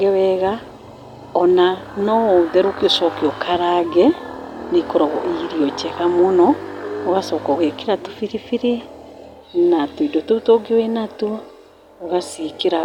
wega, o na no ũtherũkie ũcoke ũkarange. Nĩ ikoragwo i irio njega mũno. Ũgacoka ũgeekĩra tũbiribiri na tũindo tũu tũngĩ wĩnatuo, ũgaciĩkĩra,